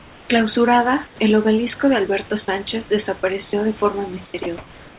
Clausurada, el obelisco de Alberto Sánchez desapareció de forma misteriosa.